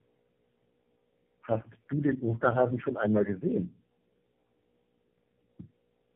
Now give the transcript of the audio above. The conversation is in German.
Hast du den Osterhasen schon einmal gesehen?